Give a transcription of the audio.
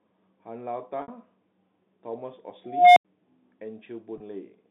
Han Lao Da Thomas Oxley and Chew Boon Lay